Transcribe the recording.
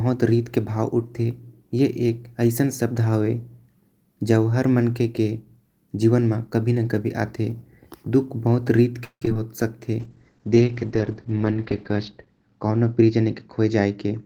बहुत रीत के भाव उठते। ऐ एक अइसन शब्द हवे जो हर मन के जीवन में कभी न कभी आथे। दुःख बहुत रीत के हो सकते देह के दर्द मन के कष्ट कोनऊ। प्रियजन खो जाये के